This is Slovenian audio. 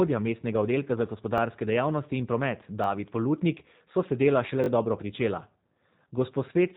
vodja mestnega oddelka za gospodarske dejavnosti in promet David Polutnik, so se dela šele dobro pričela: "Gosposvetska